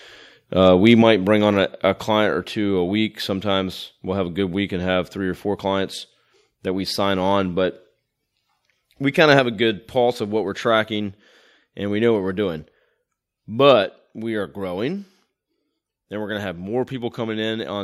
Uh, we might bring on a, a, client or two a week. Sometimes we'll have a good week and have three or four clients that we sign on, but we kind of have a good pulse of what we're tracking and we know what we're doing. But we are growing and we're going to have more people coming in on